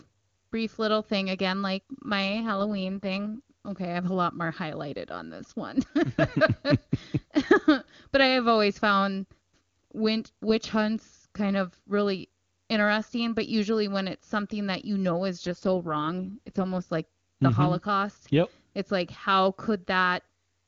brief little thing again like my Halloween thing. Okay, I have a lot more highlighted on this one. but I have always found witch hunts kind of really interesting, but usually when it's something that you know is just so wrong, it's almost like the mm-hmm. Holocaust. Yep. It's like how could that